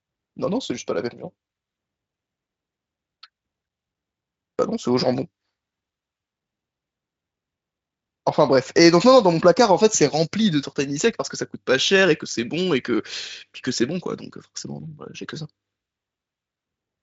Non, non, c'est juste pas la viande. Bah non, c'est au jambon. Enfin bref. Et donc non, non, dans mon placard, en fait, c'est rempli de tortellini secs parce que ça coûte pas cher et que c'est bon et que puis que c'est bon quoi. Donc euh, forcément, non, voilà j'ai que ça.